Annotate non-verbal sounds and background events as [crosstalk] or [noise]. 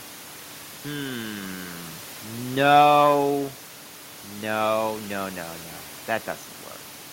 [laughs] hmm. No. No, no, no, no. That doesn't work.